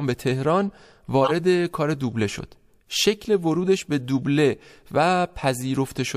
به تهران وارد کار دوبله شد شکل ورودش به دوبله و پذیرفته